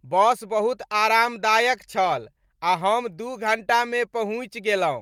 बस बहुत आरामदायक छल आ हम दू घण्टामे पहुँचि गेलहुँ।